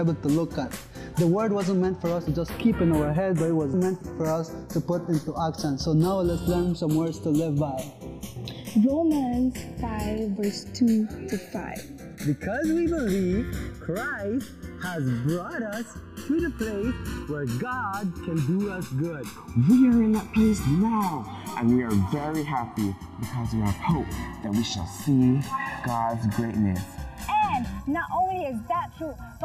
to look at. The Word wasn't meant for us to just keep in our head, but it was meant for us to put into action. So now let's learn some words to live by. Romans 5, verse 2 to 5. Because we believe Christ has brought us to the place where God can do us good. We are in that place now, and we are very happy because we have hope that we shall see God's greatness. And not only is that true,